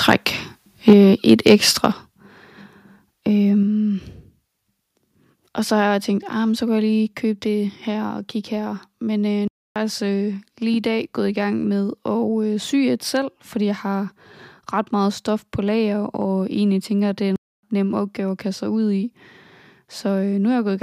hudbetræk, øh, et ekstra. Øhm. Og så har jeg tænkt, ah, men så kan jeg lige købe det her og kigge her. Men øh, faktisk øh, lige i dag gået i gang med at øh, sy et selv, fordi jeg har ret meget stof på lager, og egentlig tænker, at det er en nem opgave at kaste sig ud i. Så øh, nu er jeg gået i